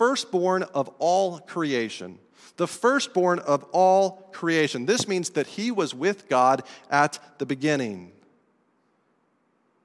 firstborn of all creation. The firstborn of all creation. This means that he was with God at the beginning.